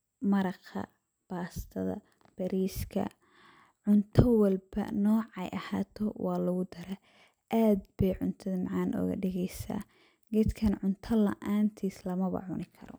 maraqaa, pastada, barisk, cunta walbo nocay ahato wa lagudara, aad bay cuntada macan ogadigeysa, geedkan cunta laantis lamawa cunikaro.